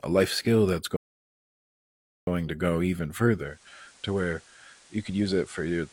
a life skill that's going to go even further to where you could use it for your ten dollars that you just